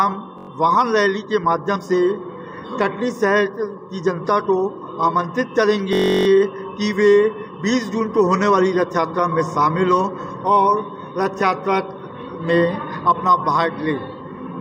हम वाहन रैली के माध्यम से कटनी शहर की जनता को आमंत्रित करेंगे कि वे बीस जून को होने वाली रथ यात्रा में शामिल हो और रथ यात्रा में अपना भाग लें